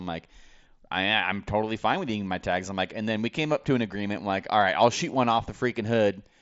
I'm like. I, am totally fine with eating my tags. I'm like, and then we came up to an agreement. I'm like, all right, I'll shoot one off the freaking hood